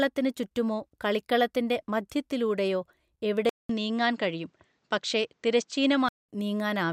ചുറ്റുമോ കളിക്കളത്തിൻ്റെ മധ്യത്തിലൂടെയോ എവിടെയും നീങ്ങാൻ കഴിയും, പക്ഷേ തിരശ്ചീനമായി നീങ്ങാനാവില്ല.